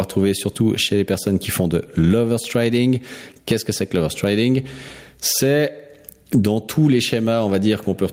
retrouver surtout chez les personnes qui font de l'overstriding. Qu'est-ce que c'est que l'overstriding? C'est dans tous les schémas, on va dire, qu'on peut